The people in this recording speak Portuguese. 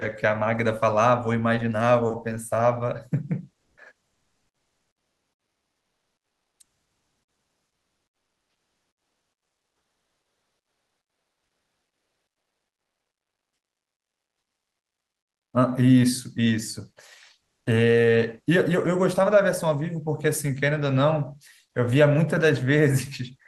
a- que a Magda falava, ou imaginava, ou pensava. Ah, isso, isso. É, e eu, eu eu gostava da versão ao vivo porque, assim, querendo ou não, eu via muitas das vezes